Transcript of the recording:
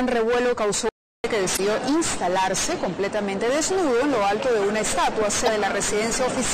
revuelo causó que decidió instalarse completamente desnudo en lo alto de una estatua cerca de la residencia oficial